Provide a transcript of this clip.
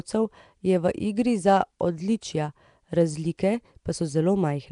je v igri za odličja, razlike pa so zelo majhne.